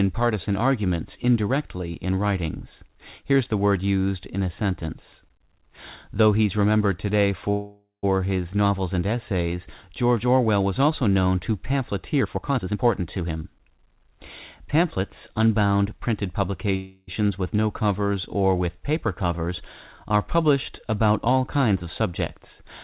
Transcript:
in partisan arguments indirectly in writings. Here's the word used in a sentence. Though he's remembered today for his novels and essays, George Orwell was also known to pamphleteer for causes important to him. Pamphlets, unbound printed publications with no covers or with paper covers, are published about all kinds of subjects,